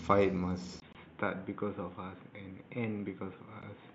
fight must start because of us and end because of us